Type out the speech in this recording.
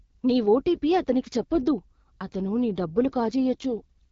నీ ఓటిపి అతనికి చెప్పొద్దు. అతను నీ డబ్బులు కాజేయొచ్చు.